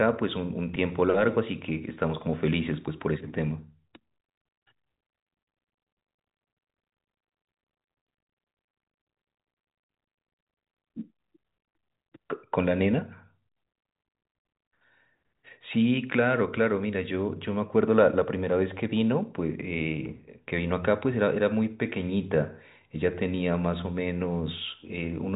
pues un, un tiempo largo, así que estamos como felices pues por ese tema. ¿Con la nena? Sí, claro, claro. Mira, yo, yo me acuerdo la, la primera vez que vino, pues, eh, que vino acá, pues era, era muy pequeñita. Ella tenía más o menos eh, unos